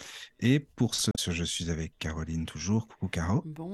et pour ce sûr je suis avec Caroline toujours coucou Caro